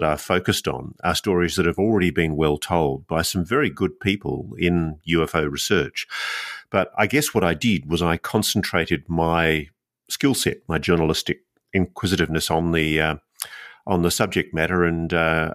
i focused on are stories that have already been well told by some very good people in UFO research. But I guess what I did was I concentrated my skill set, my journalistic inquisitiveness on the uh, on the subject matter, and uh,